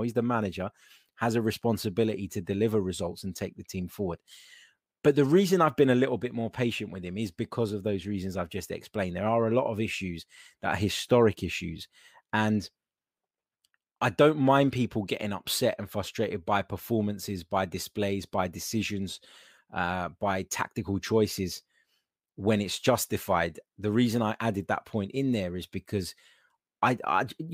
he's the manager, has a responsibility to deliver results and take the team forward. But the reason I've been a little bit more patient with him is because of those reasons I've just explained. There are a lot of issues that are historic issues. And I don't mind people getting upset and frustrated by performances, by displays, by decisions, uh, by tactical choices when it's justified. The reason I added that point in there is because I, I, you